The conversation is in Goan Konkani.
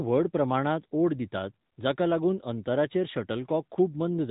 व्हड प्रमाणांत ओड दितात, जाका लागून अंतराचेर शटलकॉक खूब मंद